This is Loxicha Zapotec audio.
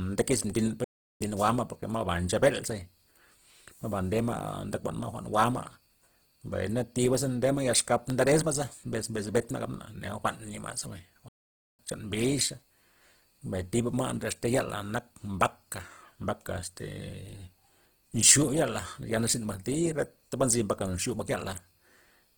ndeke xis mbin, mbin jwa'ma porke ma'ba ncha bel, ma'ba ndema' nde kuanma' jwa'n jwa'ma, mbay na thiba nde ma'za ya exkap nde resma'za mbes betma' gab menza, neo ke jwa'n nyema' zabay, jwa'na chan bix, mbay thiba may naxte' yala' nak mbaka', mbaka este nxu yala jwa'na dib yala reta po nzy mbaka nxu' mbak ya'la